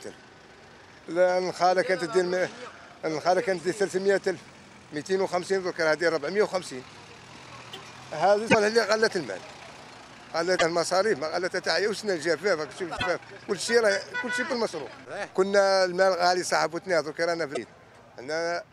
الف الخاله كانت تدير الخاله كانت تدير 300 الف 250 دركا هذه 450 هذه الصوالح اللي قلت المال قلته المصاريف ما قلته تاع يوسنا الجفاف راك تشوف الجفاف كل شيء راه كل شيء بالمصروف إيه. كنا المال غالي صاحبتنا دركا رانا في العيد عندنا